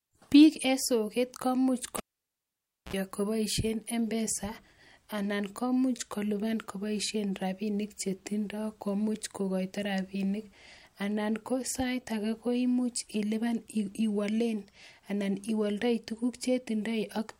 Piik en soket komuch koboisien Mpesa ana komuch kolipan koboisien rapinik chetindoo komuch kokoito rapinik, anan sait ake koimuch ilipan iwalen ana iwoldoi tuku cheketindoi ak